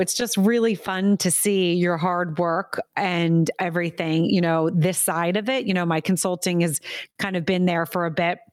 it's just really fun to see your hard work and everything, you know, this side of it. You know, my consulting has kind of been there for a bit